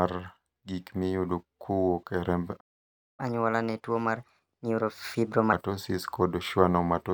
mar gik miyudo kowuok e remb anyuola ne tuo mar neurofibromatosis kod schwannomatosis.